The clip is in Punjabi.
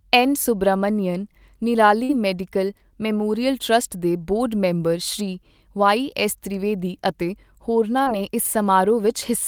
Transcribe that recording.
N Subramanian, Nirali medical memorial trust ਦੇ board member Shri Y S Trivedi ਅਤੇ ਹੋਰਨਾਂ ਨੇ ਇਸ ਸਮਾਰੋਹ ਵਿੱਚ ਹਿੱਸਾ